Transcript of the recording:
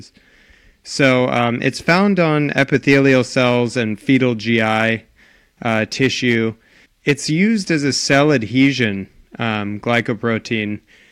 So um, it's found on epithelial cells and fetal GI uh, tissue. It's used as a cell adhesion um, glycoprotein,